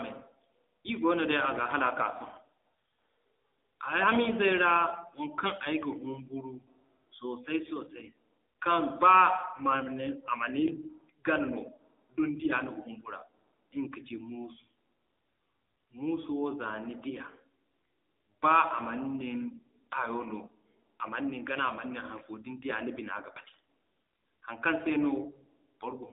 ii goono day aga hala ka k'a sohõ. Ay ham izey ra waŋ kaŋ ay ga humburu sosai sosai kaŋ b'a a maanu nin ama nin gana no din diya niga humbura nga kaci Muusu. Muusu wo z'a ni diya, b'a a mana nin hayo no a mana nin gana a mana nin hayo din diya ni bina ga pati. Haŋ kaŋ se no boro ga